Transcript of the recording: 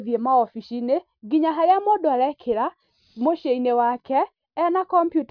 gũthiĩ mawabici-inĩ, nginya harĩa mũndũ arekĩra, mũciĩ-inĩ wake, ena kompiuta